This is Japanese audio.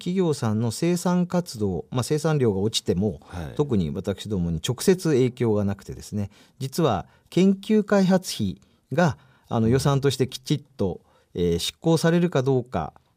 企業さんの生産活動、まあ、生産量が落ちても、はい、特に私どもに直接影響がなくてですね実は研究開発費があの予算としてきちっと、えー、執行されるかどうか